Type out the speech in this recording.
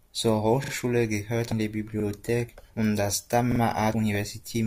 Zur Hochschule gehört eine Bibliothek und das "Tama Art University